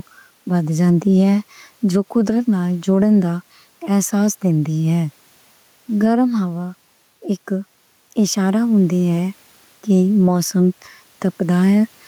بد جاندی اے، جو قدرت نال جوڑن دا احساس دیندی اے۔ اے گرم ہوا اک اشارہ اے کہ موسم تپدا اے،